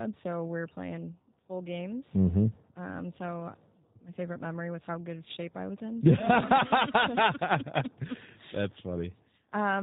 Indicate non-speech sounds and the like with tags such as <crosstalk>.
subs. So we're playing full games. Mm-hmm. Um, so my favorite memory was how good of shape I was in. <laughs> That's funny. Um,